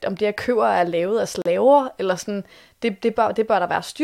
om det, jeg køber, er lavet af slaver, eller sådan, det, det, bør, det bør der være styr